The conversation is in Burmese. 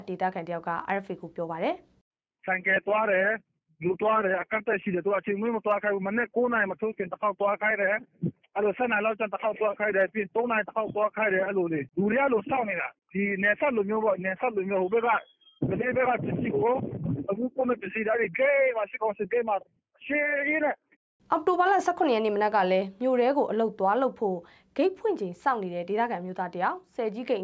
ဒေတာခံတယောက်က RFA ကိုပြောပါတယ်။ဆိုင်ကယ်သွားတယ်လူသွားတယ်အကန့်တက်ရှိတယ်သူအချိန်မင်းမသွားခိုင်းဘူးမနေ့9နာရီမထုတ်ခင်တစ်ခေါက်သွားခိုင်းတယ်အဲ့လို7နာရီလောက်ကျတစ်ခေါက်သွားခိုင်းတယ်ပြီး3နာရီတစ်ခေါက်သွားခိုင်းတယ်အဲ့လိုလေလူတွေကလို့စောင့်နေတာဒီနယ်ဆက်လူမျိုးပေါ့နယ်ဆက်လူမျိုးဟိုဘက်ကဒီဘက်ကပစ္စည်းကိုအခုကိုမပစ္စည်းတွေဂိမ်းမှာရှိကောင်စစ်ဂိမ်းမှာရှေ့ရင်းနဲ့အောက်တိုဘာလ18ရက်နေ့မနက်ကလည်းမြို့ရဲကိုအလုတ်သွားလုတ်ဖို့ဂိတ်ဖွင့်ချိန်စောင့်နေတဲ့ဒေသခံမျိုးသားတယောက်ဆယ်ကြီးဂိတ်